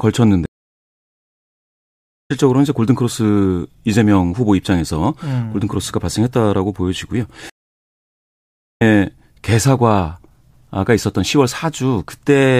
걸쳤는데요. 실질적으로 이제 골든크로스 이재명 후보 입장에서 음. 골든크로스가 발생했다라고 보여지고요. 이게 개사과 아까 있었던 10월 4주 그때